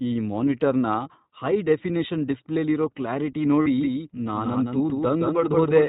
ಈ ಮಾನಿಟರ್ನ high definition ಡಿಸ್ಪ್ಲೇಲಿರೋ ಕ್ಲ್ಯಾರಿಟಿ ನೋಡಿ ನಾನಂತೂ ದಂಗ್ ಬಡ್ದ್ಹೋದೆ.